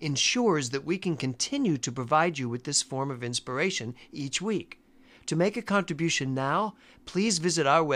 ensures that we can continue to provide you with this form of inspiration each week. To make a contribution now, please visit our